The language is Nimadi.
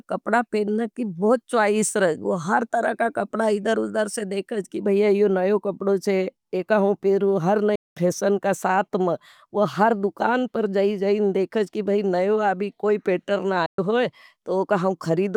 कपड़ा पेना की बहुत चौयिस रज। वो हर तरह का कपड़ा इदर उदर से देखाज़ की भाईया यो नयो कपड़ो छे। एका हम पेरू हर नयी फेशन का सात्म वो हर दुकान पर जाई जाई न देखाज़। की भाईया नयो अबी कोई पेटर न आयो होई तो वो का हम खरीदू।